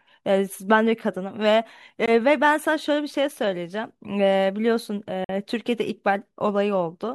e, siz- ben de kadınım ve e, ve ben sana şöyle bir şey söyleyeceğim. E, biliyorsun e, Türkiye'de İkbal olayı oldu.